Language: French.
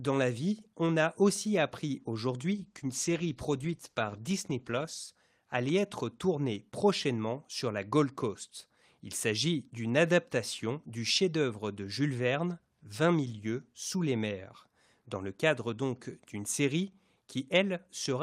dans la vie, on a aussi appris aujourd'hui qu'une série produite par Disney Plus allait être tournée prochainement sur la Gold Coast. Il s'agit d'une adaptation du chef-d'œuvre de Jules Verne, 20 milieux sous les mers, dans le cadre donc d'une série qui, elle, sera